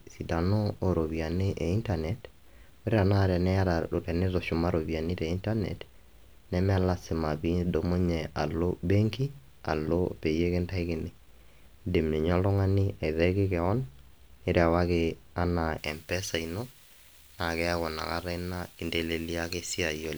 sidano oropiyiani e internet, ore tenakata teniata, tenitushuma ropiyiani teinternet nemelasima pidumunye alo benki alo peyie kintaikini indim ninye oltungani aitaki kewon , nirewaki ana mpesa ino naa keaku inakata ina inteleliaki esiai